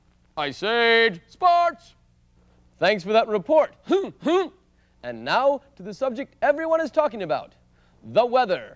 Ice Age Sports. Thanks for that report. and now to the subject everyone is talking about, the weather.